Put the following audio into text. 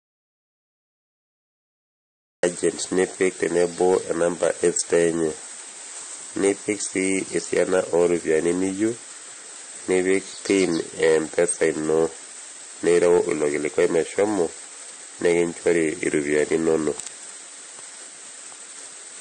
agent nipik tenebo enamba estoo enye, nipik sii esiana ooropiyani niyou nipik pin empesa ino nireu ilo kilikuei meshomo nikinchori iropiyani inono.